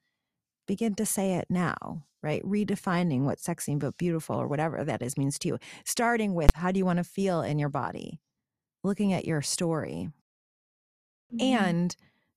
Begin to say it now, right? Redefining what sexy but beautiful or whatever that is means to you. Starting with how do you want to feel in your body? Looking at your story. Mm-hmm. And